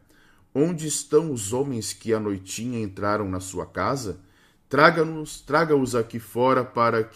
Onde estão os homens que à noitinha entraram na sua casa? Traga-nos, traga-os aqui fora para